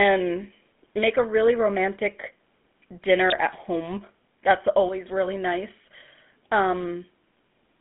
and make a really romantic dinner at home. That's always really nice. Um,